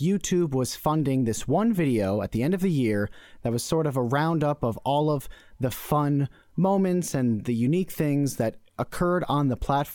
YouTube was funding this one video at the end of the year that was sort of a roundup of all of the fun moments and the unique things that occurred on the